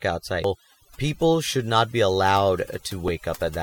outside, people. People should not be allowed to wake up at